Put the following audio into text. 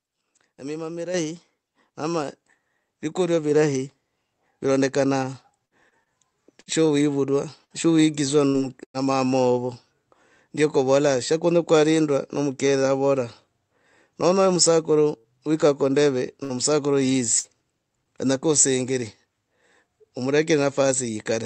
emima mirahi ama vikario virahi virondekana sho wivulwa. sho wegidzwa nomu. nomama wovo ndio kuvola sho kwanyi kwarindwa nomukere avora nonyoa musukaru wikare kuindeve. nomusakuru yidzi konyaka osingiri. omurek nafasi yikare